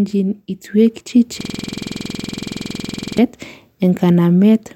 itwekyi en kanametab